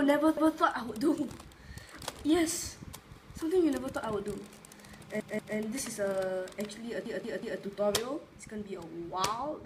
never thought I would do. Yes! Something you never thought I would do. And this is a, actually a tutorial. It's gonna be a while